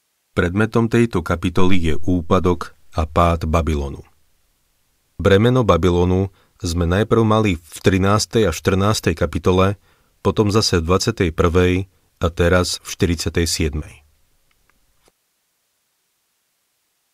Predmetom tejto kapitoly je úpadok a pád Babylonu. Bremeno Babylonu sme najprv mali v 13. a 14. kapitole, potom zase v 21. a teraz v 47.